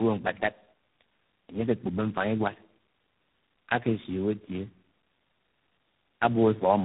mkpatád anye ké kpúub mfáng igua ákésiok étié abop éfọk ámó